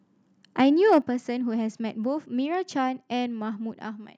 I knew a person who has met both Meira Chand and Mahmud Ahmad